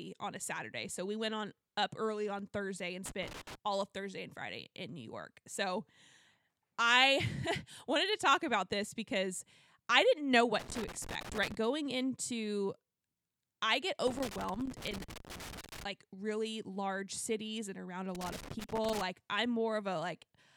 on a Saturday. So we went on up early on Thursday and spent all of Thursday and Friday in New York. So I wanted to talk about this because I didn't know what to expect, right? Going into, I get overwhelmed in like really large cities and around a lot of people. Like I'm more of a like,